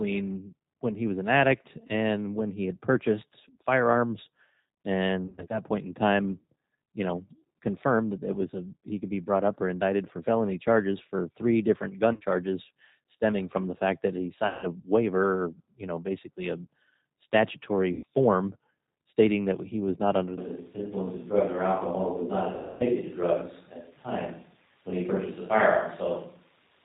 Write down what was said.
between when he was an addict and when he had purchased firearms, and at that point in time, you know, confirmed that it was a he could be brought up or indicted for felony charges for three different gun charges stemming from the fact that he signed a waiver, you know, basically a statutory form stating that he was not under the influence of drugs or alcohol or was not addicted to drugs at the time when he purchased the firearm. So